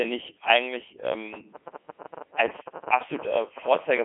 der nicht eigentlich ähm, als absoluter Vorzeige